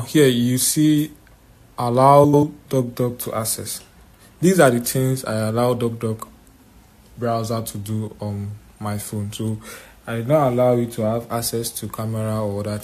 here you see allow DuckDuck to access. These are the things I allow DuckDuck browser to do on my phone. So I did not allow it to have access to camera or other